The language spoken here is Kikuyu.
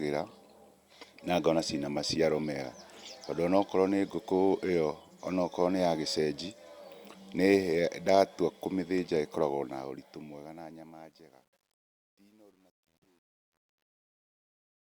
na ngona ciĩ na maciario mega. Tondũ onokorũo nĩ ngũkũ, ĩyo, onokorũo nĩ ya gĩcenji, nĩĩheaga ndatua kũmĩthinja ĩkoragũo na ũritu mwega na nyama njega. Ti noru na ti hĩnju, nyama njega njigananĩru,